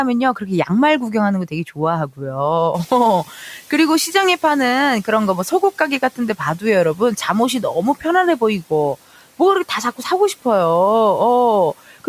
가면요. 그렇게 양말 구경하는 거 되게 좋아하고요. 어. 그리고 시장에 파는 그런 거 뭐소옷 가게 같은 데 봐도요, 여러분. 잠옷이 너무 편안해 보이고 뭐를 다 자꾸 사고 싶어요. 어.